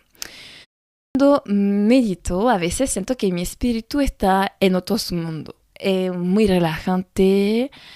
Cuando medito, a veces siento que mi espíritu está en otro mundo. Es eh, muy relajante,